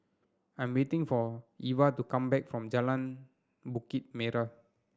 I am waiting for Ivah to come back from Jalan Bukit Merah